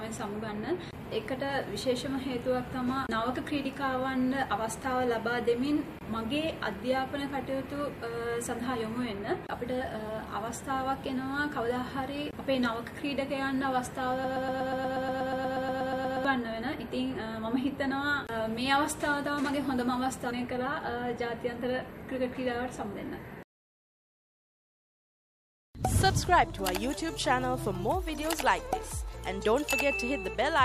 සමුගන්න. එකට විශේෂම හේතුවක් තමා නවක ක්‍රීඩිකාවන්ට අවස්ථාව ලබා දෙමින් මගේ අධ්‍යාපන කටයුතු සඳහා යොමු වෙන්න අපිට අවස්ථාවක් එනවා කවදාහරි අපේ නවක ක්‍රීඩකයන්ට අවස්ථාව සමුගන්න වෙන. ඉතින් මම හිතනවා මේ අවස්ථාව තමයි මගේ හොඳම අවස්ථාව. තීරණය කළා ජාත්‍යන්තර ක්‍රිකට් ක්‍රීඩාවට සමු දෙන්න. Subscribe to our YouTube channel for more videos like this. and don't forget to hit the bell